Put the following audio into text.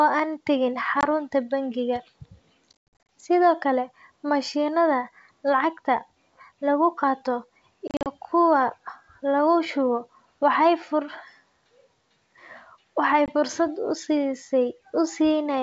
oo aan tagin xarunta bangiga. Sidoo kale, mashiinnada lacagta lagu qaato iyo kuwa lagu shubo waxay fursad u siiyeen